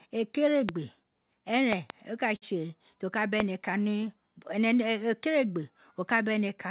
ekeregbe eren o ka tse ti o ka bene kani, ene ekeregbe oka bene kani